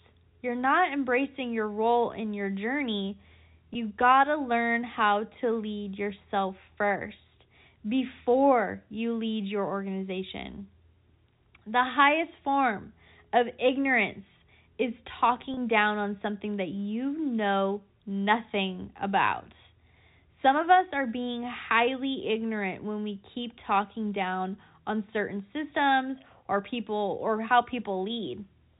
You're not embracing your role in your journey. You gotta learn how to lead yourself first before you lead your organization. The highest form of ignorance is talking down on something that you know nothing about. Some of us are being highly ignorant when we keep talking down on certain systems or people or how people lead.